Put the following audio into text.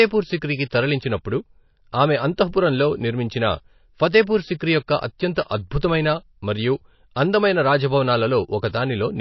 ఫతేపూర్ సిక్రీకి తరలించినప్పుడు, ఆమె అంతఃపురంలో నిర్మించిన ఫతేపూర్ సిక్రీ యొక్క అత్యంత అద్భుతమైన మరియు అందమైన రాజభవనాలలో ఒకదానిలో